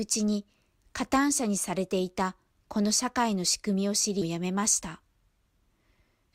ちに加担者にされていたこの社会の仕組みを知り、やめました。